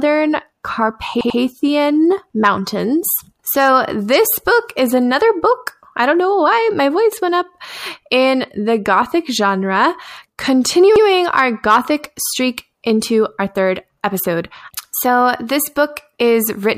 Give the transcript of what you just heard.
Carpathian Mountains. So, this book is another book I don't know why my voice went up in the Gothic genre, continuing our Gothic streak into our third episode. So, this book is written